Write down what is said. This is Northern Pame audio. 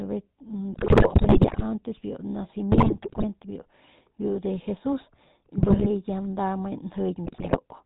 ru njuy ya antes biu nacimiento kuent de jesus